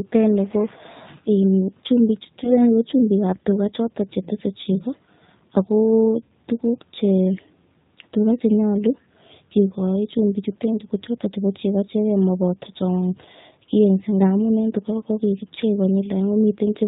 nii ko chumbichutet ko chumbikab tukaa choton chetese chekoo ak ko tukuk che tukaa chenyolu kikoi chumbichutet chuu ko tukaa chebo chekoo icheken moboto chon kiyeng'se amuun en tukaa ko kipchei konyil akeng'e ak ko miten